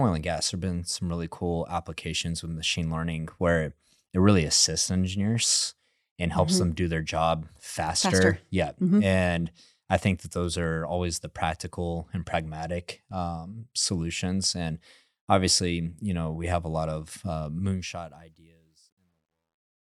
oil and gas, there have been some really cool applications with machine learning where it really assists engineers and helps mm-hmm. them do their job faster. faster. Yeah. Mm-hmm. And I think that those are always the practical and pragmatic um, solutions. And obviously, you know, we have a lot of uh, moonshot ideas in the world.